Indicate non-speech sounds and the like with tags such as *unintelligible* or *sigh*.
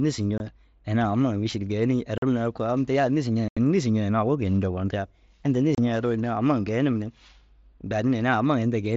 nîsi ñoo ini amai mîšil geenii erim ni koo *unintelligible* yaa ru nîsi ñiŋa ini nîsi ñiŋa ru ini au- u geenii ñoo boru ntigaa. Inta nîsi ñoo eru ini ama ŋa geenum ni baadin ini ama ŋa inda geenii